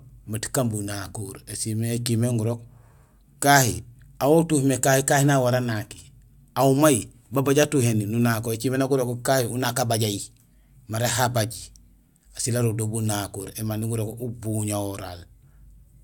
mat kaan bunakoor écimé gurok kahi aw, aw utuhéén mé kahi, kahi nawawaar anaki; aw may babaaj atuhéni nunakool. Ēcimé nak gurogul kahi unaak abajahi mara ha abaji; asiil arok do bunakoor, émanding gurogé ubuñahoral.